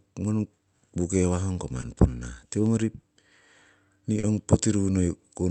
ngong kukewahngung ko manni ponna, tiwongori nii ong poti ruu noi o'konoworoku